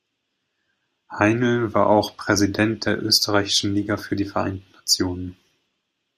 Heinl war auch Präsident der Österreichischen Liga für die Vereinten Nationen.